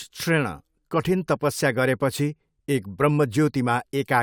कृच्छ्रेण कठिन तपस्या गरेपछि एक ब्रह्मज्योतिमा